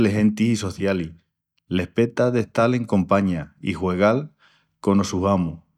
enteligentis i socialis, les peta d'estal en compaña i juegal conos sus amus.